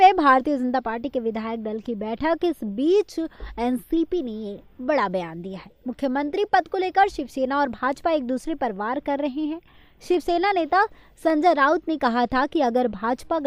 में भारतीय जनता पार्टी के विधायक दल की बैठक इस बीच एनसीपी ने ये बड़ा बयान दिया है मुख्यमंत्री पद को लेकर शिवसेना और भाजपा एक दूसरे पर वार कर रहे हैं शिवसेना नेता संजय राउत ने कहा था कि अगर भाजपा